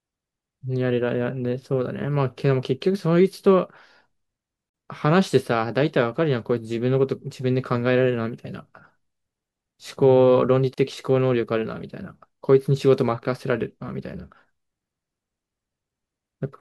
やれらやね、そうだね。まあ、けども結局そいつと話してさ、大体わかるやん。これ自分のこと自分で考えられるな、みたいな。思考、論理的思考能力あるな、みたいな。こいつに仕事任せられるな、みたいな。なんか